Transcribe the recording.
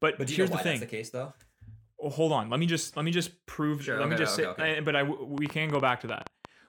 But, but here's the thing. the case though? Oh, hold on. Let me just, let me just prove, sure, let okay, me just okay, say, okay. I, but I, we can go back to that